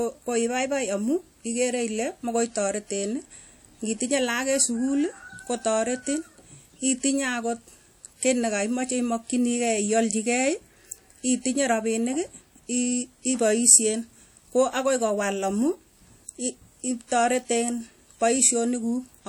koibaibai amuuikere ile mokoitareten ngitinye lakok eng sukul kotaretin itinye akot kinekeimache imakkyinigei ialchikei itinye rabiinik iiibaishen. Ko akoikowan